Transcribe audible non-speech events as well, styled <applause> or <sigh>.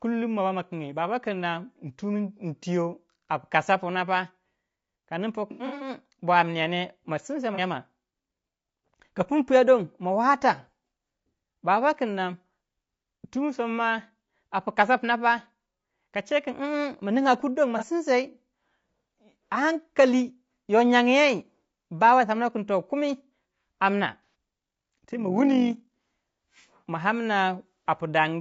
Kulu <unintelligible> kingi baba kin nam intiwa komin poor kin um bo aminya ne ma sinsei ma yama ka pun puya don moh wata baba kim nam tummi somma a puna rache kin umm ma ninga kanadi don ma sinseu don ahankali yo nyangyei bawai samno kin kumi ammna sai mawuni ma amma apu